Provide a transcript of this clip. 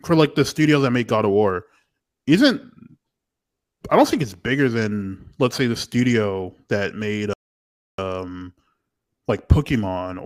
for like the studio that made God of War isn't I don't think it's bigger than let's say the studio that made um like Pokemon